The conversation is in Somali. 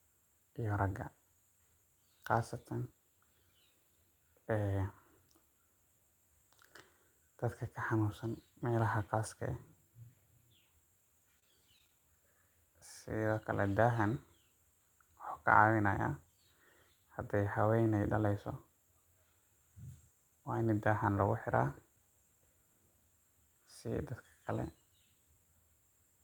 iyo ragga, gaar ahaan dadka ka xanuunsan meelaha gaar ah. Sidoo kale, daahaan wuxuu ka caawinayaa haddii ay haweeney tahay oo ay dhaleyso — waa in daahaan lagu xiraa si dadka kale